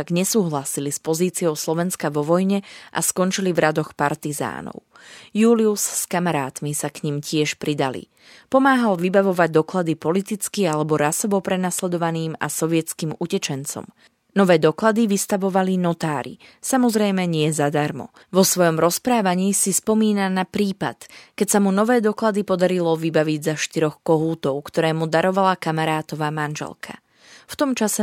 však nesúhlasili s pozíciou Slovenska vo vojne a skončili v radoch partizánov. Julius s kamarátmi sa k ním tiež pridali. Pomáhal vybavovať doklady politicky alebo rasovo prenasledovaným a sovietským utečencom. Nové doklady vystavovali notári, samozrejme nie zadarmo. Vo svojom rozprávaní si spomína na prípad, keď sa mu nové doklady podarilo vybaviť za štyroch kohútov, ktoré mu darovala kamarátová manželka v tom čase